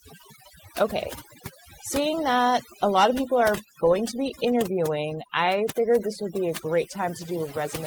Okay, seeing that a lot of people are going to be interviewing, I figured this would be a great time to do a resume